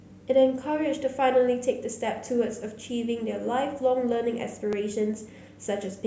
it encouraged to finally take the step towards of achieving their Lifelong Learning aspirations such as